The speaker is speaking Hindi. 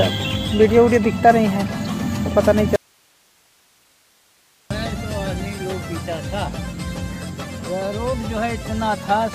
सब वीडियो वीडियो दिखता नहीं है तो पता नहीं रोड जो है इतना था